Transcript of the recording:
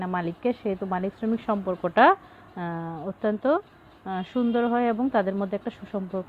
না মালিককে সেহেতু মালিক শ্রমিক সম্পর্কটা অত্যন্ত সুন্দর হয় এবং তাদের মধ্যে একটা সুসম্পর্ক